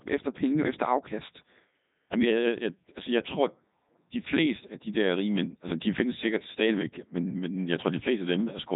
efter penge og efter afkast? Jamen, jeg, jeg, altså, jeg tror, de fleste af de der mænd, altså de findes sikkert stadigvæk, men, men jeg tror, de fleste af dem er skåret